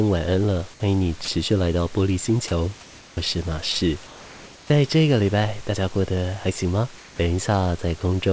晚安了。欢迎你持续来到玻璃星球，我是马仕。在这个礼拜，大家过得还行吗？等一下，在空